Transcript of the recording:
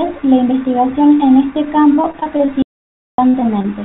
la investigación en este campo ha crecido constantemente.